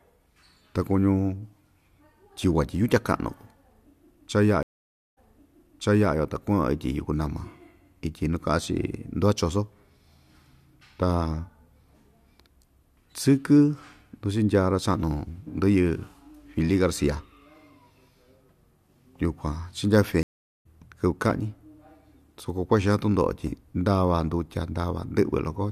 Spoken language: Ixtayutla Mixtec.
ta kuñu tyiyukuan tyi yutya ka'nu ku cha ya'a‑yo ta ku'un‑yo ityi yukunama ityi nu ka'an‑chi ndu'va chosó ta sɨkɨ nu chindya ra‑cha'nu ndɨyɨ fili garcia yukuan chindya fendye kɨvɨ ka'ñi soko kua'a xaan tundo'o tyi ndava ndutya ndava ndɨ'vɨ loko